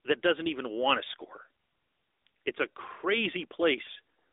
that doesn't even want to score. It's a crazy place